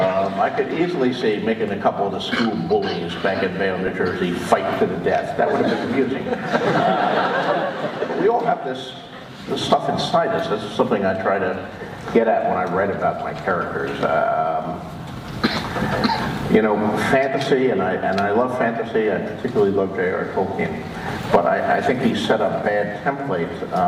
um, I could easily see making a couple of the school bullies back in Bayonne, New Jersey fight to the death. That would have been amusing. Uh, we all have this, this stuff inside us. That's something I try to get at when I write about my characters. Um, you know, fantasy, and I, and I love fantasy. I particularly love J.R. Tolkien. But I, I think he set up bad templates